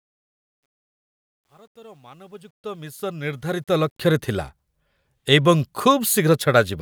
ଖୁସି ହେଲି ଯେ ଭାରତର ମାନବଯୁକ୍ତ ମିଶନ ନିର୍ଦ୍ଧାରିତ ଲକ୍ଷ୍ୟରେ ଥିଲା ଏବଂ ଖୁବ୍ ଶୀଘ୍ର ଛଡ଼ାଯିବ।